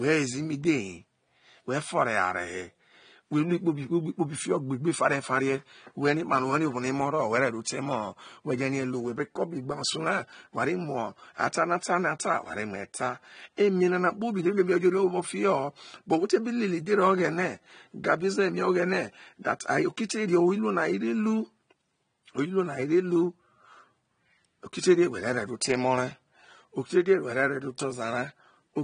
whe weze imi dhe he wẹ fọrọ eware he whẹ lu egbe kpobi fiho gbe gbe farie̱ farie obono emọ ro ho wẹ rẹ ro te emọ họ wẹ jẹ riẹ lu wẹ be kọ bru igbensu ra wa re muọ atano atanọ a̱ta wha re muho eta eme nana kpobi are lu emejo i re wo obo fi họ họ but who te bi lele edhere oghenẹ gaviezo ẹme oghene that tai oke ti rie owo iruo no. Aye ore ru owo iruo no aye ore ru oke ote rie wọ re re ro te emọ ra oke te tě ne wo re̱ re ro to oza ra